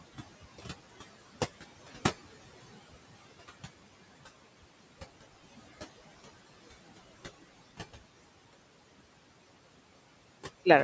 claro.